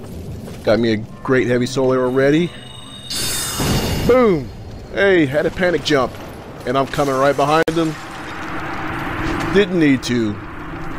Got me a great heavy soul arrow ready. Boom! Hey, had a panic jump. And I'm coming right behind him. Didn't need to.